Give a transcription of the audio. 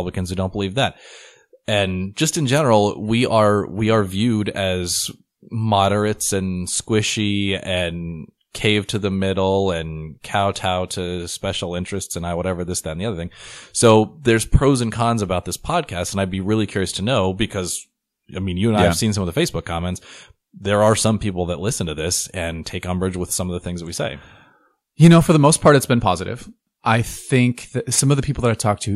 Republicans who don't believe that. And just in general, we are we are viewed as moderates and squishy and cave to the middle and kowtow to special interests and I whatever this that and the other thing. So there's pros and cons about this podcast, and I'd be really curious to know because I mean you and yeah. I have seen some of the Facebook comments. There are some people that listen to this and take umbrage with some of the things that we say. You know, for the most part, it's been positive. I think that some of the people that I talked to,